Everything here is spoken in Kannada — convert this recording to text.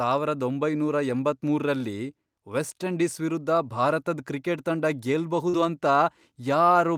ಸಾವರದ್ ಒಂಬೈನೂರ ಎಂಬತ್ಮೂರರಲ್ಲಿ, ವೆಸ್ಟ್ ಇಂಡೀಸ್ ವಿರುದ್ಧ ಭಾರತದ್ ಕ್ರಿಕೆಟ್ ತಂಡ ಗೆಲ್ಬಹುದು ಅಂತ ಯಾರೊಬ್ರೂ